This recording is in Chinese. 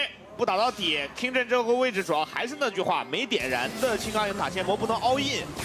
不打到底。听阵这个位置主要还是那句话，没点燃的青钢影打先锋不能凹 in，